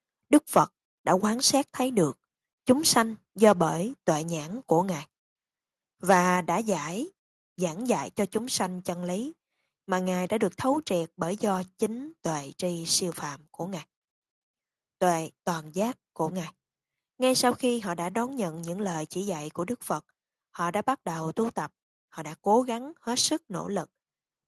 Đức Phật đã quán xét thấy được chúng sanh do bởi tuệ nhãn của Ngài và đã giải giảng dạy cho chúng sanh chân lý mà Ngài đã được thấu triệt bởi do chính tuệ tri siêu phạm của Ngài. Tuệ toàn giác của Ngài. Ngay sau khi họ đã đón nhận những lời chỉ dạy của Đức Phật, họ đã bắt đầu tu tập, họ đã cố gắng hết sức nỗ lực